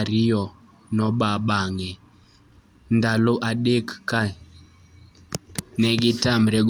ariyo noba bang' ndalo adek ka negi tamre